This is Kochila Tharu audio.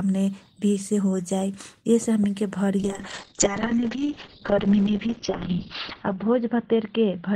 घामने धिपएला से भि होजाइ । हमीनके भरिया जारा ने भि, गर्मीने भि चाहि, या भोजभत्तेर के